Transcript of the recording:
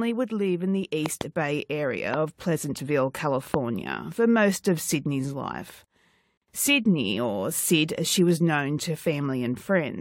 would live in the East Bay area of Pleasantville, California, for most of Sydney's life. Sydney, or Sid as she was known to family and friends.